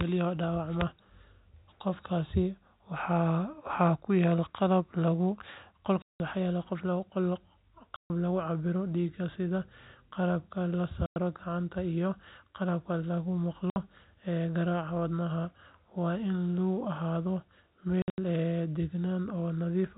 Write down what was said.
Qolkaas waxaa ku yaal qalab lagu cabbiro dhiigga sida qalabka la saaro gacanta iyo qalabka lagu maqlo garaaca wadnaha. Waa in uu ahaadaa meel deggan oo nadiif